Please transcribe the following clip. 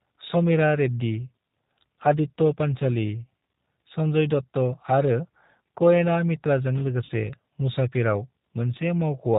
समीरा रेड्डी, आदित्य पांच'ली, संजय दत्त आरो क'एना मित्राजों लोगोसे मुसाफिरआव मोनसे मावख'आरि